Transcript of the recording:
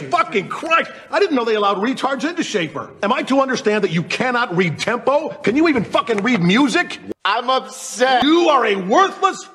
two, fucking three. Christ! I didn't know they allowed retards into Shaffer. Am I to understand that you cannot read tempo? Can you even fucking read music? I'm upset. You are a worthless,